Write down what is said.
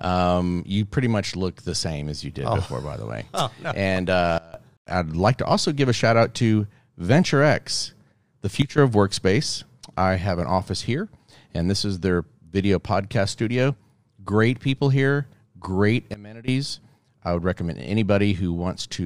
Um, you pretty much look the same as you did oh. before, by the way. Oh, no. And uh, I'd like to also give a shout out to VentureX, the future of workspace. I have an office here, and this is their video podcast studio. Great people here, great amenities. I would recommend anybody who wants